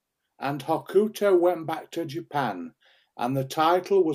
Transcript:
and Hokuto went back to Japan and the title was